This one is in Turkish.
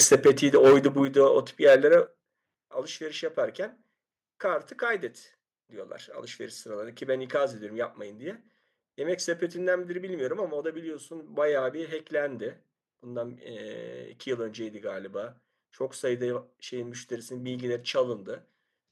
sepetiydi, oydu buydu o tip yerlere alışveriş yaparken kartı kaydet diyorlar alışveriş sıralarında ki ben ikaz ediyorum yapmayın diye. Yemek sepetinden midir bilmiyorum ama o da biliyorsun bayağı bir hacklendi. Bundan eee, iki yıl önceydi galiba. Çok sayıda şeyin müşterisinin bilgileri çalındı.